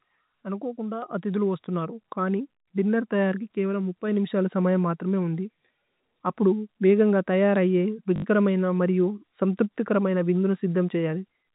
അനുകോകുന്ദ അതിദുലു ഓസ്തുനരു കാനി ദിന്നേര്। തയരികി കേവല നിമ്സല സമയമ് മത്രമേ। ഉന്ദി അപ്പുദു ബേഗന്ഗ തയരിയേ രുജികരമയിന। മരിയു സമ്ത്രിപ്തികരമയിന വിന്ദുനു സിദ്ധമ്। ഛയലി